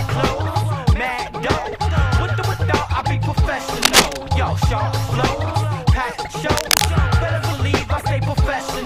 clothes, mad dope. With or without, I be professional. Yo, sharp